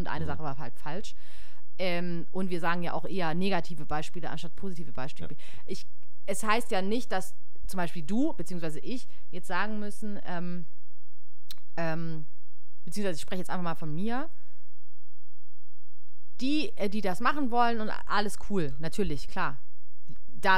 und eine mhm. Sache war halt falsch. Ähm, und wir sagen ja auch eher negative Beispiele anstatt positive Beispiele. Ja. Ich, es heißt ja nicht, dass zum Beispiel du, bzw. ich, jetzt sagen müssen, ähm, ähm, beziehungsweise ich spreche jetzt einfach mal von mir, die, äh, die das machen wollen und alles cool, natürlich, klar. Da